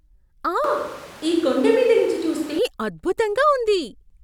ఆహ్! ఈ కొండమీద నుంచి చూస్తే అద్భుతంగా ఉంది.